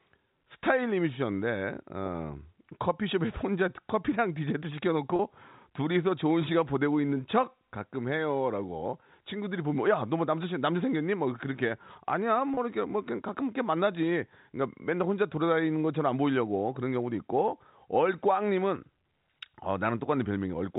스타일님이 주셨는데, 어. 커피숍에 서 혼자 커피랑 디저트 시켜놓고 둘이서 좋은 시간 보내고 있는 척 가끔 해요라고 친구들이 보면 야 너 뭐 남자 남자 생겼니 뭐 그렇게 아니야 뭐 이렇게 뭐 가끔 이렇게 만나지 그러니까 맨날 혼자 돌아다니는 것처럼 안 보이려고 그런 경우도 있고 얼꽝님은 어 나는 똑같은 별명이 얼꽝